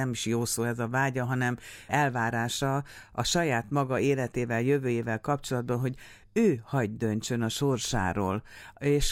nem is jó szó ez a vágya, hanem elvárása a saját maga életével, jövőjével életével kapcsolatban, hogy ő hagy döntsön a sorsáról, és